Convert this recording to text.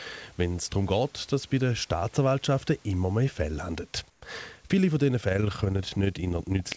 wenn es darum geht, dass bei den Staatsanwaltschaften immer mehr Fälle landen. Viele von diesen Fällen können nicht in nützlicher